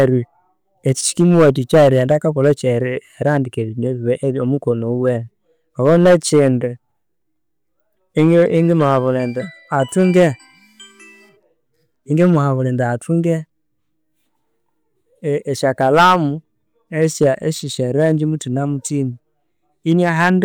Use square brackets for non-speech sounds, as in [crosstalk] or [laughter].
Neryo ekyo kikimuwathikya erighenda akakolhaki erihandika omukono owiwene, aho nekindi, [noise] ingendi muhabulha indi athunge [hesitation] esyakalhamu esya kalhamu esya sa- esya sya rangi muthinamuthina iniahandika